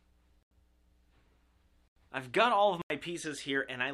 I've got all of my pieces here and I